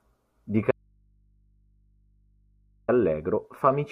Di allegro, fa amicizia